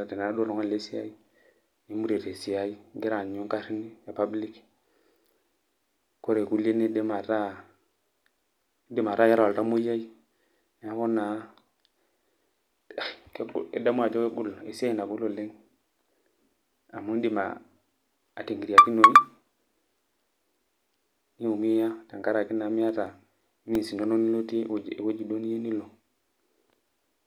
tenira duo oltung'ani lesiai, nimutie tesiai igira aanyu garrin e public. Kore irkulie niidim ataa, idim ataa iyata oltamoyiai. Neeku naa, kegol, idamu ajo kegol esiai nagol oleng, amu idim ating'iriakinoyu, niumia tenkaraki naa miata means inono niloitie ewueji duo niyieu nilo.